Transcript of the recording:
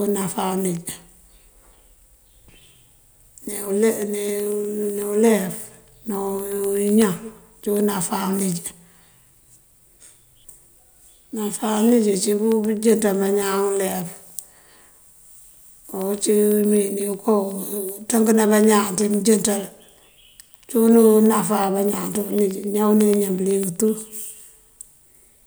cíwun náfá uníj, ne ulef ná iñan cíwun náfá uníj. Náfá uníj cíwun pëënjënţan bañaan ulef. Ocí uwí mëëwín okoo ţëënkëna bañaan tí bëënjënţal, cíwun náfá bañaan ţí uníj. Ñawëná iñan bëliyëng tú